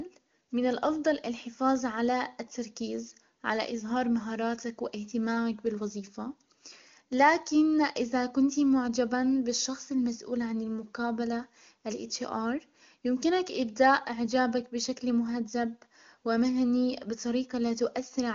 من الافضل الحفاز على التركيز على ازهار مهاراتك واهتمامك بالوظيفة، لكن اذا كنت معجبا بالشخص المسؤول عن المقابلة الاتش ار، يمكنك ابداء اعجابك بشكل مهذب ومهني بطريقة لا تؤثر